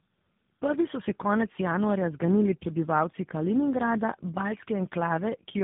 Prvi so se konec januarja zganili prebivalci Kaliningrada, baltske enklave, ki